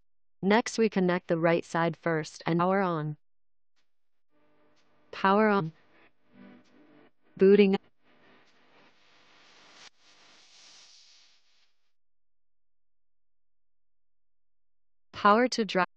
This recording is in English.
Next we connect the right side first and power on. Power on. Booting Power to drivers